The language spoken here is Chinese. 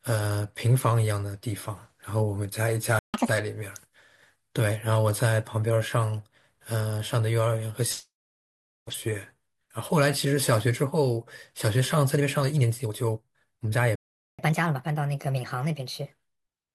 呃平房一样的地方，然后我们家一家住在里面对，然后我在旁边儿上呃上的幼儿园和小，然后后来其实小学之后，小学上在那边上了一年级，我就我们家也搬家了嘛，搬到那个闵行那边去。